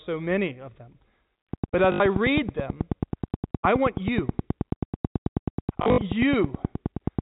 so many of them. But as I read them, I want you, I want you